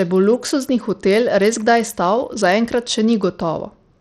Če bo luksuzni hotel res kdaj stal, zaenkrat še ni gotovo.